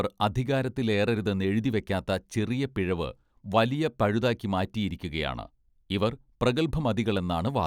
അധികാരത്തിലേറരുതെന്നെഴുതി വയ്ക്കാത്ത ചെറിയപിഴവ് വലിയൊരു പഴുതാക്കി മാറ്റിയിരിക്കുകയാണ് ഇവർ പ്രഗൽഭമതികളെന്നാണ് വാദം